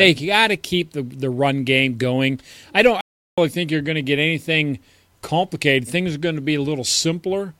they got to keep the, the run game going. I don't really think you're going to get anything complicated. Things are going to be a little simpler